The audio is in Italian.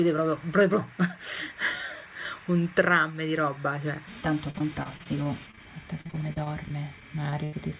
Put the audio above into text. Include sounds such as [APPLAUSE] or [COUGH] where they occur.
proprio, proprio [LAUGHS] un tram di roba, cioè. Tanto fantastico, guardate come dorme, magari potessi